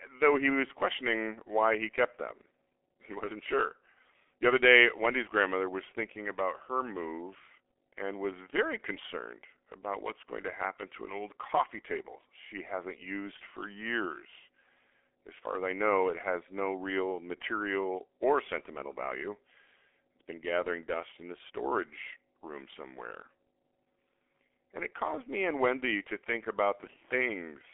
though he was questioning why he kept them. He wasn't sure. The other day, Wendy's grandmother was thinking about her move and was very concerned about what's going to happen to an old coffee table she hasn't used for years. As far as I know, it has no real material or sentimental value. It's been gathering dust in a storage room somewhere. And it caused me and Wendy to think about the things